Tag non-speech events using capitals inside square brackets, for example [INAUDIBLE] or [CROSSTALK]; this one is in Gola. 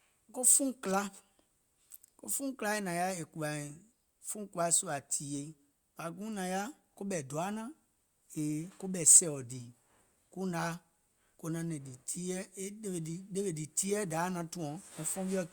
ko fuùŋ kìla, ko fuùŋ kìlaì nȧŋ yaȧ è kùwȧìŋ fuùŋ kùwa sùȧ tìyèe, bȧ guùŋ nȧŋ yaȧ koɓɛ̀ doa nȧŋ, yèè koɓɛ̀ sɛ̀ɛ̀ò dìì, kuŋ nȧŋ yaȧ [UNINTELLIGIBLE] e ɗèwè ɗì tìyèeɛ̀ wo Dayȧ naŋ tùɔ̀ŋ wɔŋ fuɔŋ wiɔ̀